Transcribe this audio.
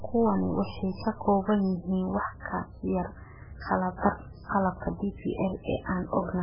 Kuwani waxay ka kooban yihiin wax ka yar kala badh qalabka DPL ee aan ognahay.